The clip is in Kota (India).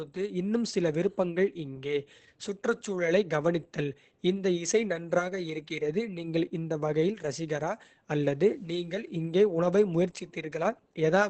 பொறுத்து இன்னும் சில விருப்பங்கள் இங்கே: சுற்றுச்சூழலை கவனித்தல். "இந்த இசை நன்றாக இருக்கிறது, நீங்கள் இந்த வகையின் ரசிகரா?" அல்லது "நீங்கள் இங்கே உணவை முயற்சித்தீர்களா? ஏதாவது